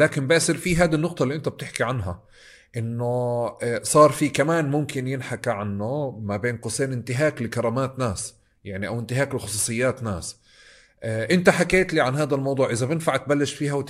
ولكن باسل في هذه النقطه اللي انت بتحكي عنها انه آه، صار في كمان ممكن ينحكى عنه ما بين قوسين انتهاك لكرامات ناس يعني او انتهاك لخصوصيات ناس آه، انت حكيت لي عن هذا الموضوع اذا بنفع تبلش فيها